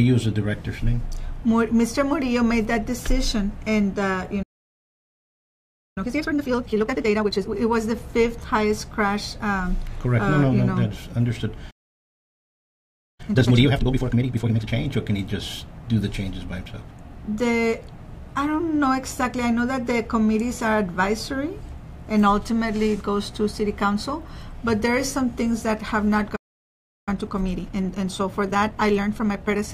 is the director's name. Mr. Murillo made that decision, and uh, you know he's the expert in the field. He looked at the data, which is it was the fifth highest crash. Um, Correct. No, uh, no, no, know, that's understood. Does Murillo have to go before a committee before he makes a change, or can he just do the changes by himself? The, I don't know exactly. I know that the committees are advisory, and ultimately it goes to city council. But there is some things that have not gone to committee, and and so for that I learned from my predecessor.